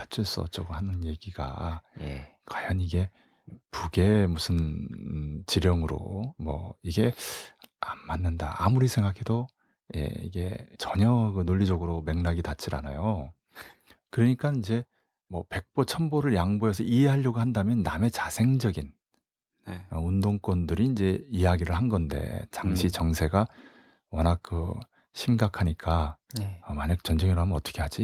받출수 어쩌고 하는 얘기가 예. 과연 이게 북의 무슨 지령으로 뭐 이게 안 맞는다. 아무리 생각해도 예, 이게 전혀 그 논리적으로 맥락이 닿질 않아요. 그러니까 이제 뭐 백보 천보를 양보해서 이해하려고 한다면 남의 자생적인 네. 운동권들이 이제 이야기를 한 건데 당시 음. 정세가 워낙 그 심각하니까 네. 어, 만약 전쟁이 나면 어떻게 하지?